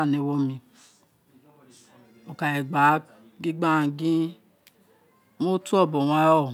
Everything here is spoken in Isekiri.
ni ewo mi mo ka ré gba gin gbe eghan gin mo to obun wa rẹ o